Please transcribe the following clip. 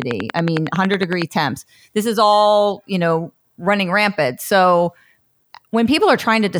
I mean, 100 degree temps. This is all, you know, running rampant. So, when people are trying to